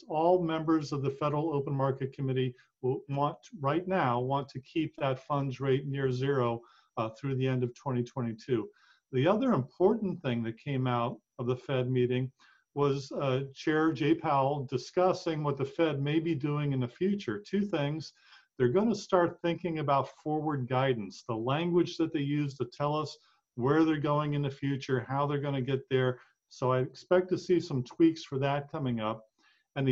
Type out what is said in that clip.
all members of the Federal Open Market Committee will want right now want to keep that funds rate near zero uh, through the end of 2022. The other important thing that came out of the Fed meeting was uh, Chair Jay Powell discussing what the Fed may be doing in the future. Two things they're going to start thinking about forward guidance, the language that they use to tell us where they're going in the future, how they're going to get there. So I expect to see some tweaks for that coming up. And